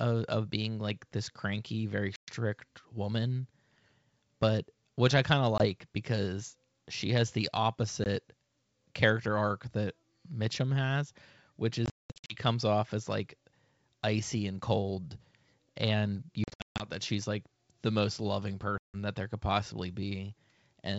of, of being like this cranky, very strict woman, but which I kind of like because she has the opposite character arc that Mitchum has, which is that she comes off as like icy and cold, and you find out that she's like the most loving person that there could possibly be.